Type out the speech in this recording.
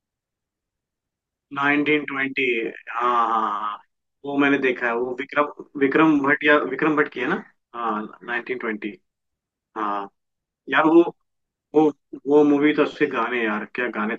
Nineteen twenty हाँ हाँ हाँ हाँ। वो मैंने देखा है वो विक्रम विक्रम भट्ट या विक्रम भट्ट की है ना हाँ नाइनटीन ट्वेंटी हाँ यार वो वो वो मूवी तो उसके गाने यार क्या गाने